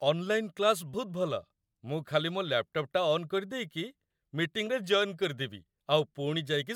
Online class ବହୁତ ଭଲ । ମୁଁ ଖାଲି ମୋ ଲ୍ୟାପ୍‌ଟପ୍‌ଟା ଅନ୍ କରିଦେଇକି, ମିଟିଂରେ ଜଏନ୍ କରିଦେବି ଆଉ ପୁଣି ଯାଇକି